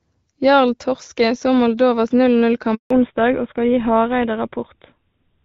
Jarl Torske så Moldovas 0-0-kamp onsdag og skal gi Hareide rapport.